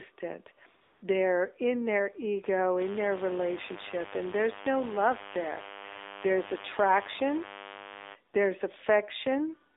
distant. They're in their ego, in their relationship, and there's no love there. There's attraction, there's affection,